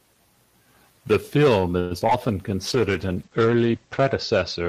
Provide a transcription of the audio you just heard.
The film is often considered an early predecessor